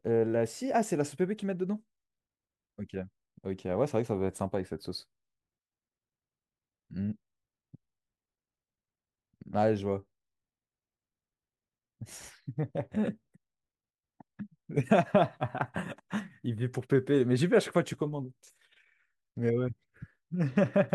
Euh, la... Si, ah, c'est la sauce pépé qu'ils mettent dedans? Ok. Ok, ouais, c'est vrai que ça va être sympa avec cette sauce. Mm. Ouais, je vois. Il vit pour pépé. Mais j'ai vu à chaque fois que tu commandes. Mais ouais.